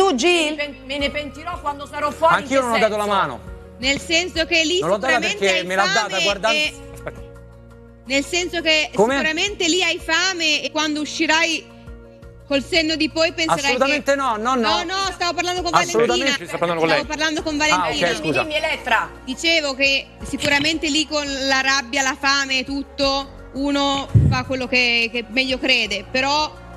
tu, Gil? Me ne pentirò quando sarò fuori. Anch'io non senso? ho dato la mano. Nel senso che lì non sicuramente l'ho data perché me l'ha data guardando. E nel senso che Come? sicuramente lì hai fame e quando uscirai col senno di poi penserai assolutamente che... no, no, no no no stavo parlando con assolutamente ci sto parlando con lei stavo parlando con ah, Valentina ah, okay, dimmi Elettra dicevo che sicuramente lì con la rabbia la fame e tutto uno fa quello che, che, meglio crede però